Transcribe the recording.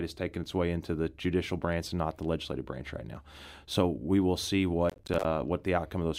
is taking its way into the judicial branch and not the legislative branch right now. So we will see what uh, what the outcome of those